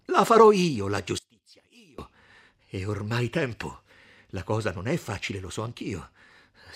La farò io la giustizia, io. E ormai tempo. La cosa non è facile, lo so anch'io.